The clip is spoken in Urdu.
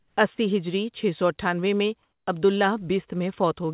اسی ہجری چھ سو اٹھانوے میں عبد اللہ بست میں فوت ہو